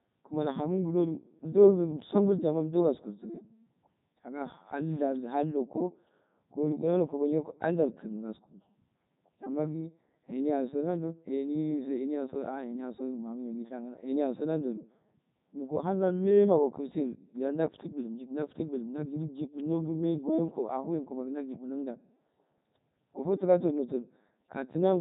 kmani ahomo ngunnodo umdogo umsongol jamaa umdogol hallkodisa aga halla hilogo gohun lukuna ulka go hallda ikeku kasko amma gi eniya so nando eniso ah emgo ahh emiyaso maiginyyo shai emiyago nardodo mugo hallahmen ma gokilgi biya ndwtu bulum yuk ndawtu bulum ndaw doni yuk nogu megu wengo ahuwengo ga ndawti bulum ndawita buluma da ohusi gasko nogo katunanyango